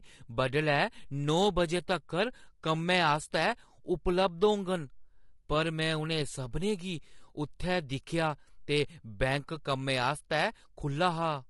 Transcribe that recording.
बडलै नौ बजे तक्कर कम्मै आस्तै उपलब्ध होङन, पर मैं उ'नें सभनें गी उत्थै दिक्खेआ ते बैंक कम्मै आस्तै खु' ल्ला हा।